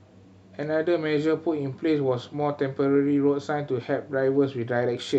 another measure put in place was more temporary road sign to help drivers with direction